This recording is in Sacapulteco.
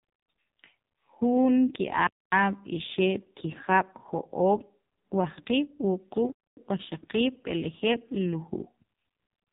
juun, ki'ab', ixeb', kijab', jo'oob', wajqiib', wuquub', wajxaqiib', b'elejeeb', lujuuj.